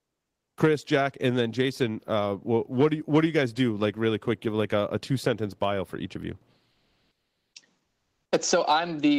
Chris, Jack, and then Jason, uh, what, what, do you, what do you guys do? Like really quick, give like a, a two sentence bio for each of you. So I'm the